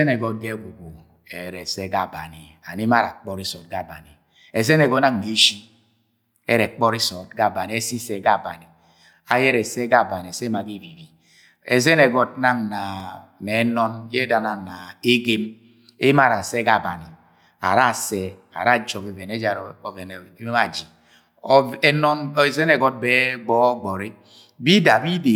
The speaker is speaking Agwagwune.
Ẹzẹnẹ ẹgọt ga ẹgwugwu ẹrẹ ga abona, emo ara kpọri sọọd ga abani. Ẹzẹnẹ ẹgọt nang na eshii ẹrẹ kpọri sọọd ga abani, ẹsẹ issẹ ga abani. Ayẹ ẹrẹ ẹsẹ maga abani ẹnọng ẹsẹ ma ga evivi. Ezen ẹgọt nang na ẹnọn yẹ ẹda na egem, emo ara assẹ ga abani, ara assẹ ara aji ọvẹvẹn ẹjara ọvẹnyẹ emo ara aji. Ẹzẹn ẹgọt bẹ gbọgbọri, bida, bida